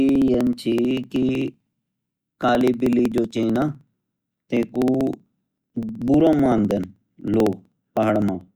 येन ची कि काली बिल्ली जो चे ना ते कू बुरा मान दे लोग पहाड़ां मां